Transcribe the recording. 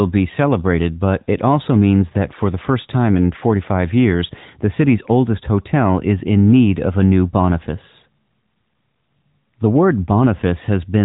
be celebrated, but it also means that for the first time in 45 years, the city's oldest hotel is in need of a new Boniface. The word Boniface has been